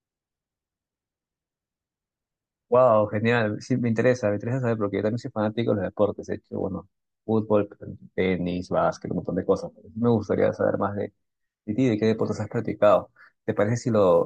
Wow, genial. Sí, me interesa, me interesa saber porque yo también soy fanático de los deportes. He hecho, bueno, fútbol, tenis, básquet, un montón de cosas. Me gustaría saber más de, de ti, de qué deportes has practicado. ¿Te parece si lo,